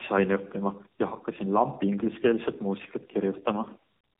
videodisaini õppima ja hakkasin lampi ingliskeelset muusikat kirjutama.